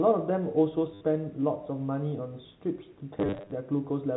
lot of them also spend lots of money on strips to test their glucose